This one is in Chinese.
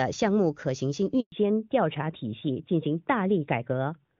的项目可行性预先调查体系进行大力改革。